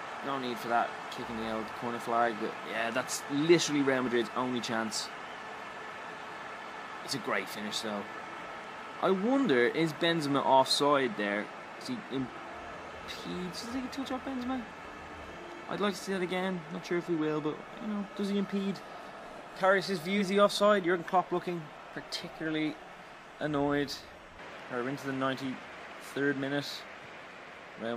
No need for that kicking the old corner flag, but yeah, that's literally Real Madrid's only chance. It's a great finish though. I wonder, is Benzema offside there? Is he impedes? Does he touch off Benzema? I'd like to see that again. Not sure if we will, but you know, does he impede? his view, is he offside? Jurgen Klopp looking particularly annoyed. We're into the 93rd minute. Real